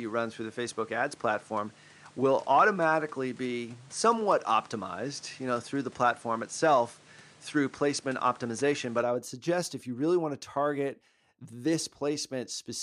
you run through the Facebook ads platform will automatically be somewhat optimized, you know, through the platform itself through placement optimization, but I would suggest if you really want to target this placement